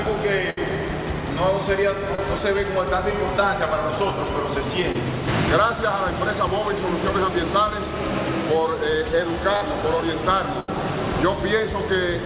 Algo que no, no se ve como de tanta importancia para nosotros, pero se siente. Gracias a la empresa Móvil Soluciones Ambientales por eh, educarnos, por orientarnos yo pienso que